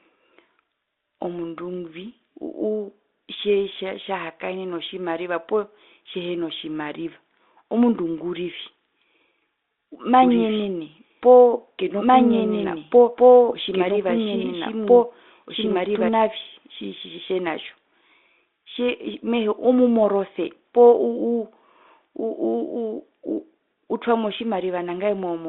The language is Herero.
omundu ngwi tja tja hakaene notjimariva poo tjehina tjimariva omundu ngurivi manyenene poo kena kunyenena poo otjimariva tji tjmuu tjimu tuna tje tje natjo poo omumorose poo uu uu uu utwamo tjimariva nangae mo mo